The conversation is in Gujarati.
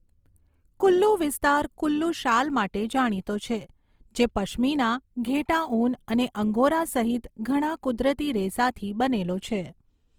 કુલ્લુ વિસ્તાર કુલ્લુ શાલ માટે જાણીતો છે, જે પશ્મિના, ઘેટાં ઊન અને અંગોરા સહિત ઘણા કુદરતી રેસાથી બનેલો છે.